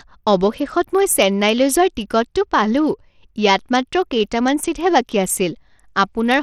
অৱশেষত মই চেন্নাইলৈ যোৱাৰ টিকটটো পালোঁ। ইয়াত মাত্ৰ কেইটামান ছিটহে বাকী আছিল। আপোনাৰ